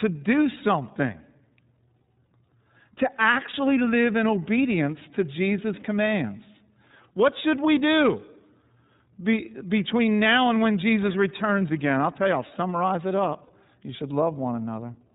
to do something, to actually live in obedience to Jesus' commands. What should we do be, between now and when Jesus returns again? I'll tell you, I'll summarize it up. You should love one another.